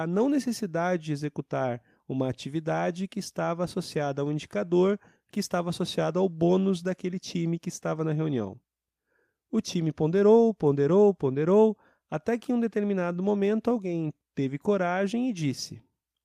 não necessidade de executar uma atividade que estava associada ao indicador que estava associado ao bônus daquele time que estava na reunião. O time ponderou, ponderou, ponderou, até que em um determinado momento alguém teve coragem e disse: